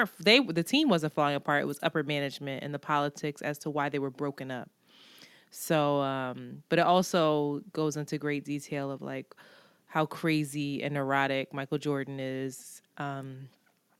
They the team wasn't falling apart. It was upper management and the politics as to why they were broken up. So, um, but it also goes into great detail of like how crazy and erotic Michael Jordan is. Um,